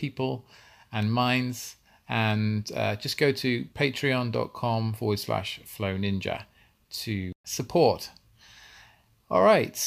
people and minds. And uh, just go to patreon.com forward slash flow ninja to support. All right,